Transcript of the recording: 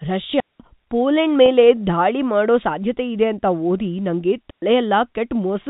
Russia Poland ಮೇಲ್ ದಾಳಿ ಮಾಡೋ ಸಾಧ್ಯತೆಯಿದೆ ಅಂತ ಓದಿ ನಂಗೆ ತಲೆಯೆಲ್ಲ ಕೆಟ್ಟು ಮೊಸ್ರು